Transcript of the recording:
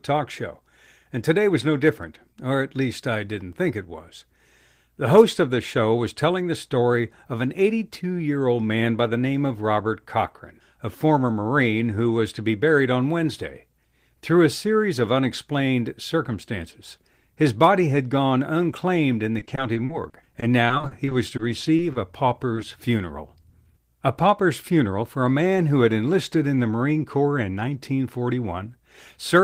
talk show, and today was no different, or at least I didn't think it was. The host of the show was telling the story of an 82 year old man by the name of Robert Cochran, a former Marine who was to be buried on Wednesday. Through a series of unexplained circumstances, his body had gone unclaimed in the county morgue, and now he was to receive a pauper's funeral. A pauper's funeral for a man who had enlisted in the Marine Corps in 1941, served